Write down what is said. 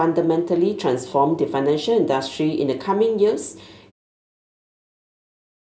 fundamentally transform the financial industry in the coming years each at its own